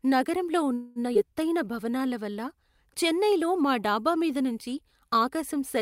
నగరంలో ఉన్న ఎతైన భవనాల వల్ల చెన్నైలో మా డాబా మీద నుంచి ఆకాశం